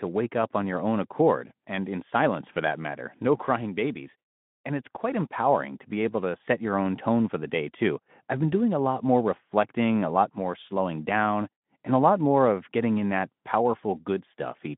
to wake up on your own accord, and in silence for that matter, no crying babies. And it's quite empowering to be able to set your own tone for the day, too. I've been doing a lot more reflecting, a lot more slowing down, and a lot more of getting in that powerful good stuff each